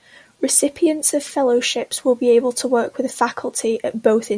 Recipients of Fellowships will be able to work with faculty at both